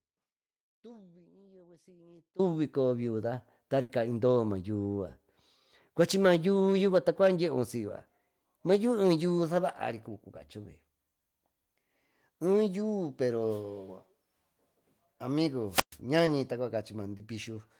tuvi coyo viuda tari caha indoo maa yuú yucua cuachy mayuú yucua tacua dyeu si yucua mayuvi ee yuu savari cubi cama yucua ee yuu pero amigo ñañi tacua cachi maa dy pica